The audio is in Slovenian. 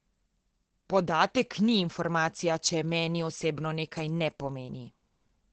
Podatek ni informacija, če meni osebno nekaj ne pomeni.